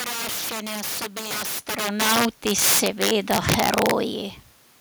odraščanja so bili astronavti seveda heroji.